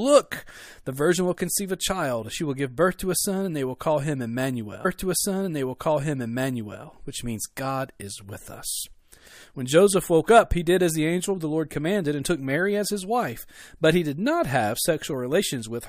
Look, the virgin will conceive a child, she will give birth to a son, and they will call him Emmanuel, which means God is with us. When Joseph woke up, he did as the angel of the Lord commanded and took Mary as his wife. But he did not have sexual relations with